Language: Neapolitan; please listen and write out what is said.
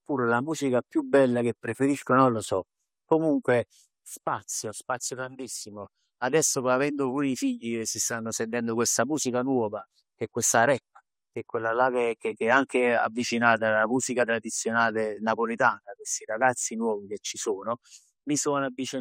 oppure la musica chiù bella che preferisco non lo so, comunque spazio, spazio tantissimo. Adesso avendo pure i figli che si stanno sentendo questa musica nuova, che è questa rap, che è quella che che è anche avvicinata da musica tradizionale napoletana. Questi ragazzi con, che ci sono, mi sono avvicinato